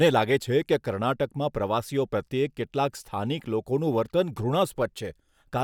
લાગે છે કે કર્ણાટકમાં પ્રવાસીઓ પ્રત્યે કેટલાક સ્થાનિક લોકોનું વર્તન ઘૃણાસ્પદ છે